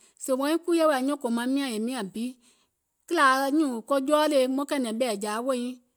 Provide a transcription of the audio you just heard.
sèè maiŋ kuwiè wèè anyuùŋ kòmaim nyȧŋ yèè miȧŋ bi, kìlȧ nyùùŋ ko jɔɔlèe maŋ kɛ̀ɛ̀nɛ̀ŋ ɓɛ̀ɛ̀jȧa weè nyiŋ,